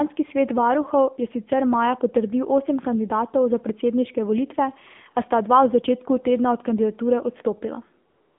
Iranski svet varuhov je sicer maja potrdil osem kandidatov za predsedniške volitve, a sta dva v začetku tedna od kandidature odstopila.